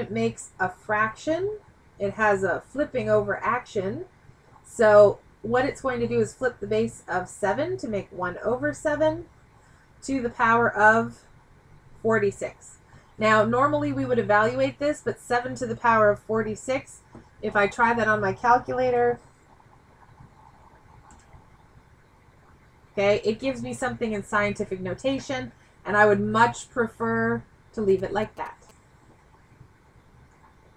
makes a fraction. It has a flipping over action. So what it's going to do is flip the base of 7 to make 1 over 7 to the power of 46. Now, normally we would evaluate this, but 7 to the power of 46, if I try that on my calculator, Okay, it gives me something in scientific notation, and I would much prefer to leave it like that.